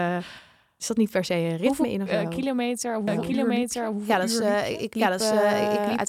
is dat niet per se een ritme in of kilometer, hoeveel uur liep je? Ja, dus ik liep... uiteindelijk